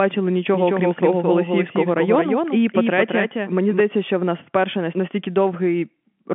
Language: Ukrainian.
бачили нічого, окрім свого Голосіївського району. І по-третє, мені здається, що в нас вперше настільки довгий.